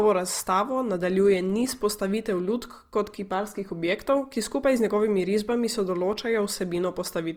novo razstavo nadaljuje niz postavitev lutk kot kiparskih objektov, ki skupaj z njegovimi risbami sodoločajo vsebino postavitve.